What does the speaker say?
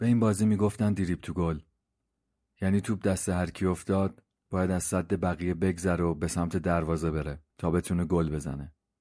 به این بازی میگفتن دیریب تو گل. یعنی توپ دست هر کی افتاد باید از صد بقیه بگذره و به سمت دروازه بره تا بتونه گل بزنه.